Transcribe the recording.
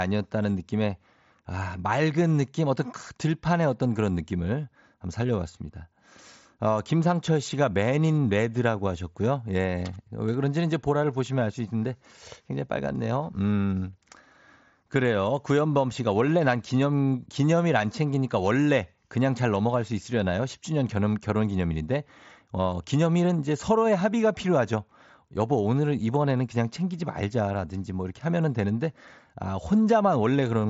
아니었다는 느낌의 아, 맑은 느낌, 어떤 들판의 어떤 그런 느낌을 한번 살려봤습니다. 어, 김상철 씨가 맨인 레드라고 하셨고요. 예. 왜 그런지는 이제 보라를 보시면 알 수 있는데 굉장히 빨갛네요. 음. 그래요. 구현범 씨가 원래 난 기념, 기념일 안 챙기니까 원래 그냥 잘 넘어갈 수 있으려나요? 10주년 결혼, 결혼 기념일인데, 어, 기념일은 이제 서로의 합의가 필요하죠. 여보 오늘은 이번에는 그냥 챙기지 말자라든지 뭐 이렇게 하면은 되는데 아 혼자만 원래 그런